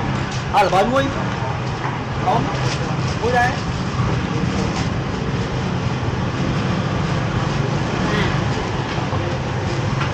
ăn là bói muối không muối đấy